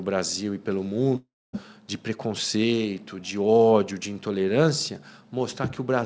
Brasil e pelo mundo, de preconceito, de ódio, de intolerância, mostrar que o